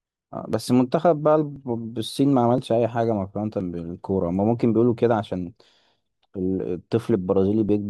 بس المنتخب بقى الب- الصين ما عملش اي حاجه مقارنه بالكوره هما ممكن بيقولوا كده عشان ال- الطفل البرازيلي بيكبر